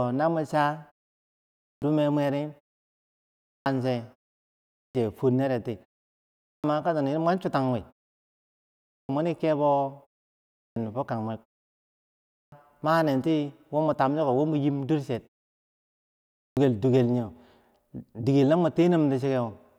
na mu cha dumeh mweri manche che fuwor nereti, kang tendima mwan chutankwi muni kebo ken foh kag bwer, manenti wo mun tamchiko wo mun yim dorcher, dugel dugel nyo dike lama tenim ti chikeu